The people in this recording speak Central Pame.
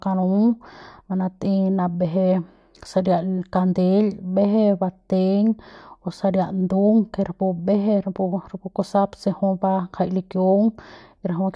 kanu manat'ey nabeje saria kandel mbeje bateiñ o saria ndung que rapu mbeje rapu kusap se juy va jay likiung rajuk